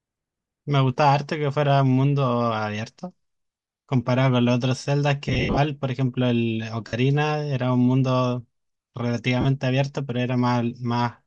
Me gustaba harto que fuera un mundo abierto, comparado con los otros Zeldas que igual, por ejemplo, el Ocarina era un mundo relativamente abierto, pero era más, más